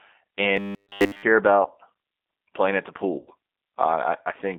and kids care about playing at the pool. Uh, I, I, think